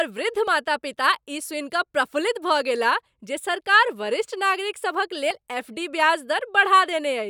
वृद्ध माता पिता ई सुनि कऽ प्रफुल्लित भऽ गेलाह जे सरकार वरिष्ठ नागरिकसभक लेल एफ. डी. ब्याज दर बढ़ा देने